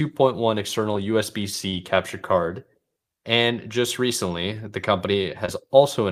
2.1 external USB C capture card and just recently, the company has also